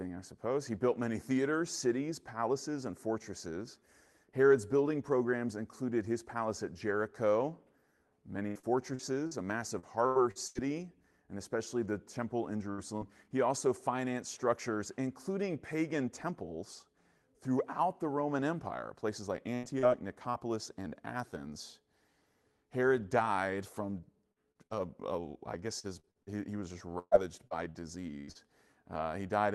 thing, I suppose. He built many theaters, cities, palaces, and fortresses. Herod's building programs included his palace at Jericho, many fortresses, a massive harbor city, and especially the temple in Jerusalem. He also financed structures, including pagan temples, throughout the Roman Empire, places like Antioch, Nicopolis, and Athens. Herod died from, uh, uh, I guess his, he, he, was just ravaged by disease. Uh, he died